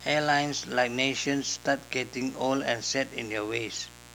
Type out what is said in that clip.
airlines like nations start getting old and set in their ways